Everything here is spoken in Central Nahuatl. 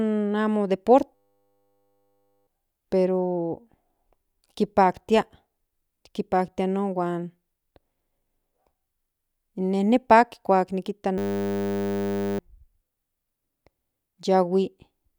amo deporte kipaktia non huan nen nipaki kuak kita no yahui